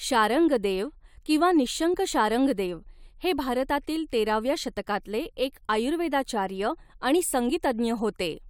शारंगदेव किंवा निःशङ्क शार्ङ् गदेव हे भारतातील तेराव्या शतकातले एक आयुर्वेदाचार्य आणि संगीतज्ञ होते.